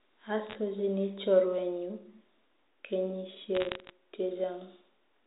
Asochini chorwenyu kenyishiek chechang.